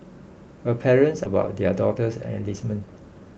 her parents about their daughter's enlistment